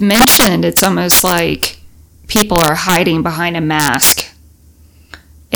mentioned it's almost like people are hiding behind a mask.